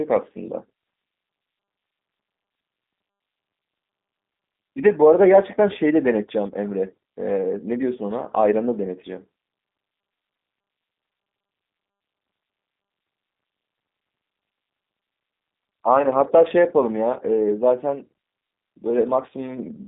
aslında. Bir de bu arada gerçekten şeyde deneteceğim Emre. E, ne diyorsun ona? Ayranı da deneteceğim. Aynen. Hatta şey yapalım ya. e, zaten böyle maksimum